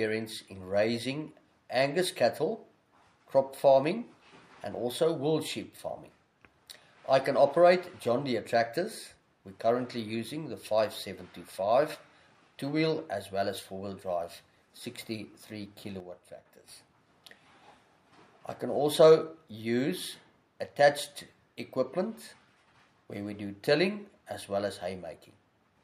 experience in raising Angus cattle, crop farming and also wool sheep farming. I can operate John Deere tractors. We're currently using the 5725 two-wheel as well as four-wheel drive 63 kilowatt tractors. I can also use attached equipment where we do tilling as well as haymaking.